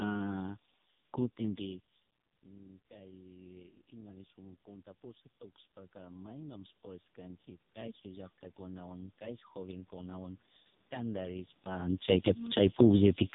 kutinpi kay imanishun puntak pushak tukushpaka maymanpish purishkanchik kayshun llakctakunwan kayshun jovenkunawan, tandarishpa chayka, chay pugllaypika